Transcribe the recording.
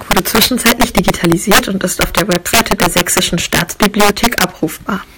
wurde zwischenzeitlich digitalisiert und ist auf der Webseite der Sächsischen Staatsbibliothek abrufbar.